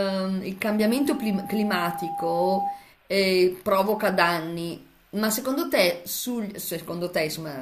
ehm, il cambiamento plim- climatico eh, provoca danni, ma secondo te, sul- secondo te, insomma,